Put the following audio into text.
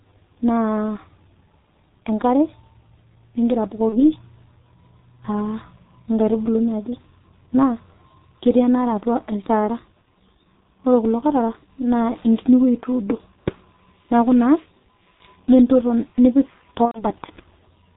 naa enkare ingira abukoki aa nkaitubulu naji . naa ketii enaare atua irkarara .ore kulo karara naa enkini wuei ituudo . niaku naa nipik toombat